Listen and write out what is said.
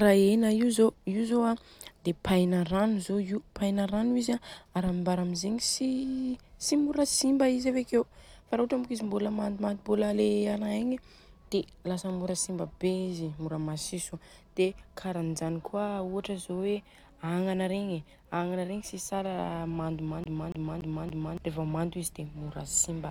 Kara hena io zô, io zô an dia paina rano zô io. Paina rano izy an raha mbaramizegny tsy mora simba izy avekeo. Fa raha ohatra moko izy mbola mandomando mbola le a raha igny a dia lasa mora simba be izy, mora masiso. Dia karanzany kôa ohatra zô hoe agnana regny, agnana regny tsy tsara raha mandomando revô mando izy dia mora simba.